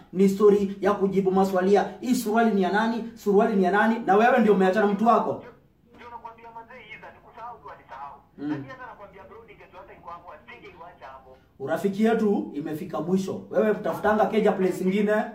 ni story ya kujibu maswali ya hii suruali ni ya nani, suruali ni ya nani, na wewe ndio na mtu wako. Ndio nakwambia tu alisahau. Mm. Urafiki yetu imefika mwisho. Wewe utafutanga keja place nyingine? Ah